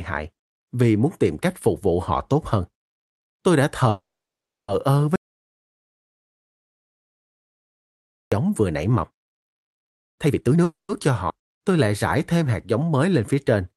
hại vì muốn tìm cách phục vụ họ tốt hơn. Tôi đã thờ ơ với giống vừa nảy mọc. Thay vì tưới nước cho họ, tôi lại rải thêm hạt giống mới lên phía trên,